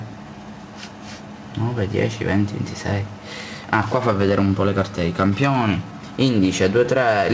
9 10 20 26 ah qua fa vedere un po' le carte dei campioni indice 2 3